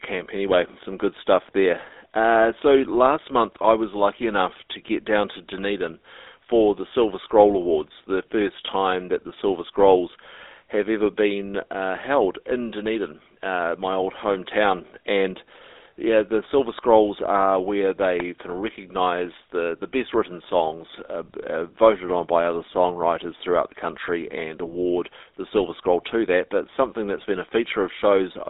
anyway. Some good stuff there. Uh, so last month, I was lucky enough to get down to Dunedin for the Silver Scroll Awards, the first time that the Silver Scrolls have ever been uh, held in Dunedin, uh, my old hometown. And yeah, the Silver Scrolls are where they can recognise the, the best written songs uh, uh, voted on by other songwriters throughout the country and award the Silver Scroll to that. But something that's been a feature of shows